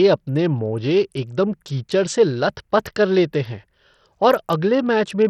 अपने मोजे एकदम कीचड़ से लथपथ कर लेते हैं और अगले मैच में